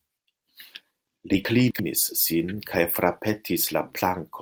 Li klinis sin kaj frapetis la plankon